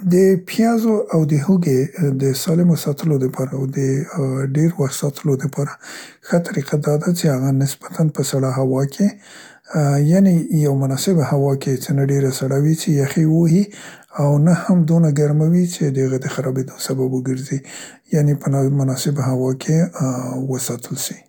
د پیازو او د هوګې د سالمو ساتلو دپاره او د ډير وخت د ساتلو د پاره ښه طریقه دا ده څې هغه نسبتاً په سړه هوا کې یعنې یو مناسبه هوا کې څې نه ډيره سړه وي څې یخ یې ووهي او نه هم دونه ګرمه وي څې د هغه د خرابیدو سبب وګرځي یعنې په ن، مناسبه هوا کې وساتل سي.